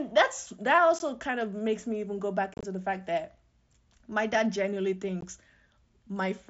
that's that also kind of makes me even go back into the fact that my dad genuinely thinks my